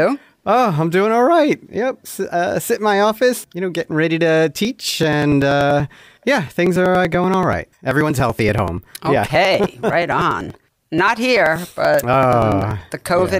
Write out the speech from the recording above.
Oh, I'm doing all right. Yep. S- uh, sit in my office, you know, getting ready to teach. And uh, yeah, things are uh, going all right. Everyone's healthy at home. Okay, yeah. right on. Not here, but ah, um, the COVID yeah.